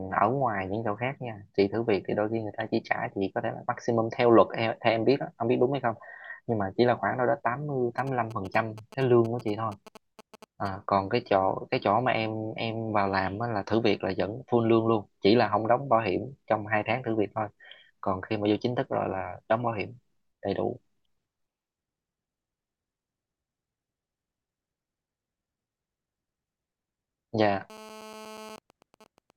ở ngoài những chỗ khác nha chị thử việc thì đôi khi người ta chỉ trả chị có thể là maximum theo luật theo, theo em biết đó, không biết đúng hay không nhưng mà chỉ là khoảng đâu đó tám tám mươi tám mươi lăm phần trăm cái lương của chị thôi à, còn cái chỗ cái chỗ mà em em vào làm á là thử việc là vẫn full lương luôn chỉ là không đóng bảo hiểm trong hai tháng thử việc thôi còn khi mà vô chính thức rồi là đóng bảo hiểm đầy đủ dạ